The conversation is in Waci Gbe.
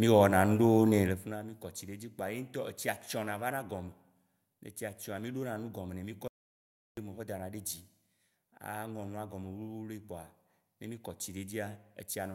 wɔna ŋɖewo nɛ le funua kpoa ye ŋtɔ etsia tsiɔna va na gɔme. Ne tsia tsiɔa mì ɖo na nu gɔme nɛ, mì kɔ me kɔ dana ɖi dzi, aŋɔ nua gɔme wluiwlui kpoa ne mì kɔ tsi ɖe edzia, etsia